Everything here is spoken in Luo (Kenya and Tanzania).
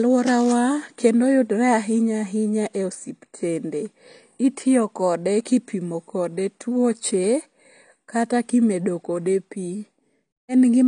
alworawa kendo yudre ahinya ahinya e osuptende. Itiyo kode kipimo kode tuoche kata kimedo kode pi. En